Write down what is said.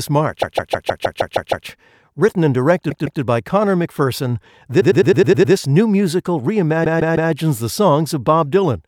March. Written and directed by Conor McPherson, this new musical reimagines the songs of Bob Dylan –